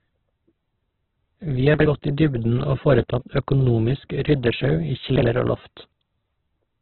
- Vi har gått i dybden og foretatt økonomisk ryddesjau i kjeller og loft.